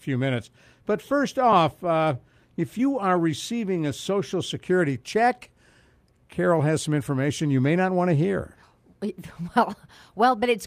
few minutes. But first off, uh, if you are receiving a Social Security check, Carol has some information you may not want to hear. well, well, but it's